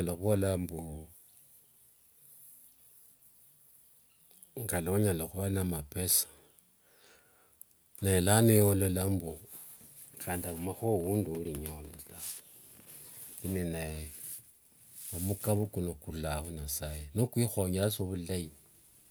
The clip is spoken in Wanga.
khuvola mbu, nguolonya khuva nende mapesa, nele lano olola mbu handi aumakhowo wundi ulinyola taa. Kini naye, omukavo kuno kurulanga khunyasaye, nokwikhonyera sa vulai